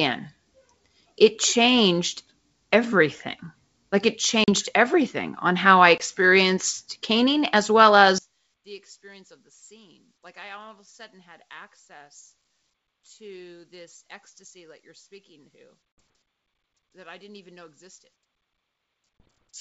again, it changed everything. Like it changed everything on how I experienced caning as well as the experience of the scene. Like I all of a sudden had access to this ecstasy that you're speaking to that I didn't even know existed